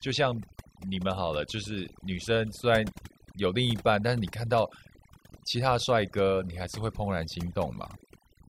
就像你们好了，就是女生虽然有另一半，但是你看到其他帅哥，你还是会怦然心动嘛？